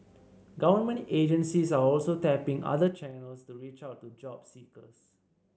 government agencies are also tapping other channels to reach out to job seekers